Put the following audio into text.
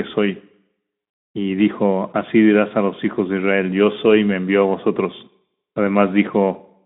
soy. Y dijo, así dirás a los hijos de Israel, yo soy, y me envió a vosotros. Además dijo